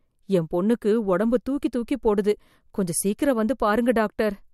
என் பொண்ணுக்கு உடம்பு தூக்கி தூக்கி போடுது கொஞ்சம் சீக்கிரம் வந்து பாருங்க டாக்டர்